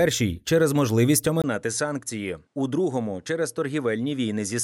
першій через можливість оминати санкції, у другому через торгівельні війни зі